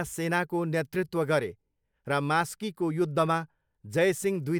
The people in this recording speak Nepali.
सेनाको नेतृत्व गरे र मास्कीको युद्धमा जयसिंह